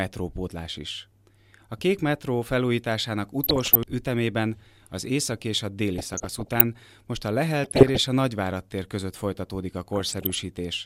metrópótlás is. A kék metró felújításának utolsó ütemében az északi és a déli szakasz után most a Lehel tér és a Nagyvárad tér között folytatódik a korszerűsítés.